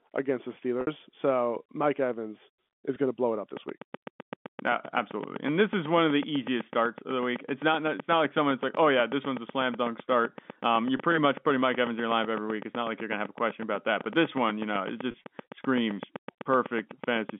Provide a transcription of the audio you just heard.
against the Steelers. So Mike Evans is going to blow it up this week absolutely. And this is one of the easiest starts of the week. It's not it's not like someone it's like, oh yeah, this one's a slam dunk start. Um, you're pretty much putting Mike Evans in your lineup every week. It's not like you're gonna have a question about that. But this one, you know, it just screams perfect fantasy